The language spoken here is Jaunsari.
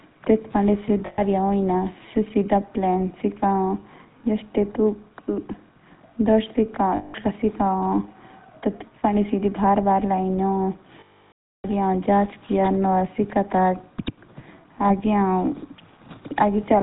रेखा